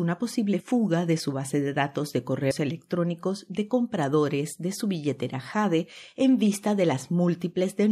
una posible fuga de su base de datos de correos electrónicos de compradores de su billetera Jade en vista de las múltiples